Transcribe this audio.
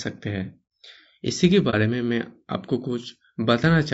सकते हैं इसी के बारे में मैं आपको कुछ बताना